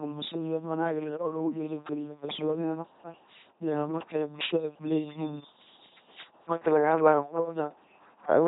dhaqmo si niyad wanaag leh oo lagu dhiirrigeliyo kalsoonida nafta iyo horumarka ay bulshada ku leeyihiin. Marka laga hadlayo quruxda, waxay igu